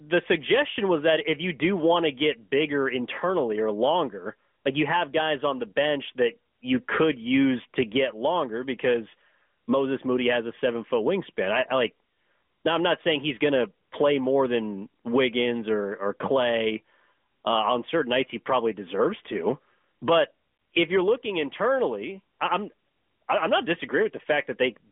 the suggestion was that if you do want to get bigger internally or longer, like you have guys on the bench that you could use to get longer because Moses Moody has a seven foot wingspan. I, I like. Now I'm not saying he's gonna play more than Wiggins or or Klay. Uh, on certain nights, he probably deserves to. But if you're looking internally, I'm I'm not disagreeing with the fact that they